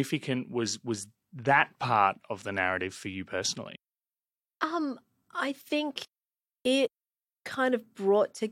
significant was was that part of the narrative for you personally? Um, I think it kind of brought